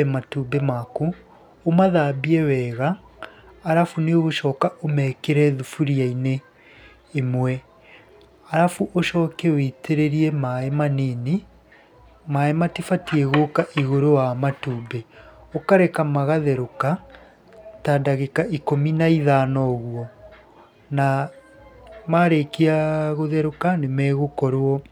matumbĩ maku, ũmathambie wega, arabu nĩ ũgũcoka ũmekĩre thuburia-inĩ imwe. Arabu ũcoke wĩitĩrĩrie maaĩ manini, maaĩ matibatie gũka igũrũ wa matumbĩ. Ukareka magatherũka ta ndagĩka ikũmi na ithano ũguo, na marĩkia gũtherũka nimegũkorwo